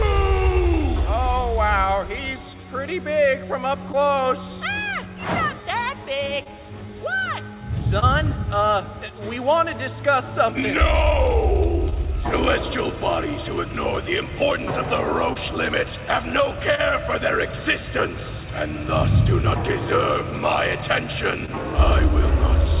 Oh, wow, he's pretty big from up close. Ah, he's not that big. What? Sun, uh, we want to discuss something. No! Celestial bodies who ignore the importance of the Roche limit have no care for their existence, and thus do not deserve my attention. I will